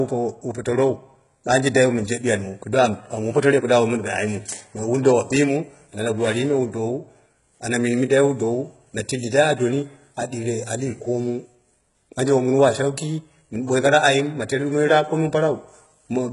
wupo wupe torou ɓan gji je mɨn jebiyan mu. Kɨda amu wupe toroi kiduwa wo min gɨn ayimmu, mon wun down biimu, na la guwarmi wu dowu, ana minmi dai wu do wo, ta tv dai doni a ɗiuri alii koomu, ɓanje win mun wa shauki, mɨn ɓoi kara ayim ma teere dumoi raap kur nung, parau mɨ